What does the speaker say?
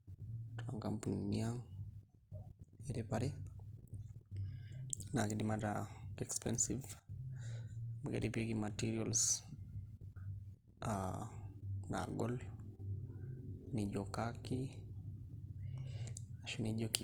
toonkampunini ang' eripare naa kiidim ataa ke expensive amu keripieki materials aa naagol nijio khaki ashu nijio